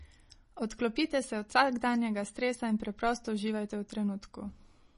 Odklopite se od vsakdanjega stresa in preprosto uživajte v trenutku.